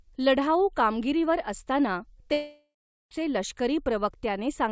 लढाऊ कामगिरीवर असताना लष्करी प्रवक्त्याने